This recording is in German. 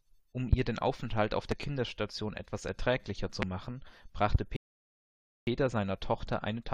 Um ihr den Aufenthalt auf der Kinderstation etwas erträglicher zu machen, brachte Peter seiner Tochter eine